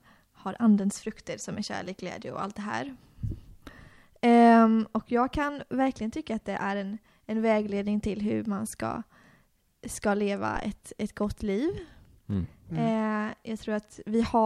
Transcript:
har andens frukter som är kärlek, glädje och allt det här. Um, och jag kan verkligen tycka att det är en, en vägledning till hur man ska, ska leva ett, ett gott liv. Mm. Uh, jag tror att vi